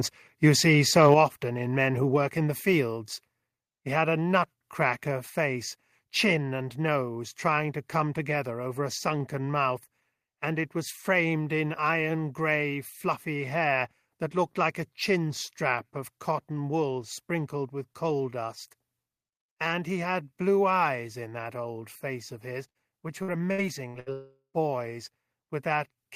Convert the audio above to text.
you see so often in men who work in the fields. He had a nutcracker face, chin and nose trying to come together over a sunken mouth, and it was framed in iron grey, fluffy hair that looked like a chin strap of cotton wool sprinkled with coal dust. And he had blue eyes in that old face of his, which were amazingly boy's, with that